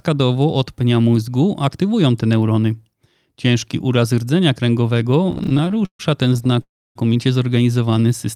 kaskadowo od pnia mózgu aktywują te neurony. Ciężki uraz rdzenia kręgowego narusza ten znakomicie zorganizowany system